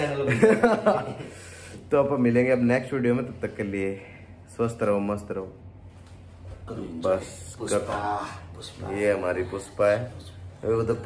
तो आप मिलेंगे अब नेक्स्ट वीडियो में तब तक के लिए स्वस्थ रहो मस्त रहो बस पुष्पा ये हमारी पुष्पा है वो तो